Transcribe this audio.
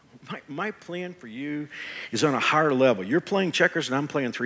my, my plan for you is on a higher level. You're playing checkers and I'm playing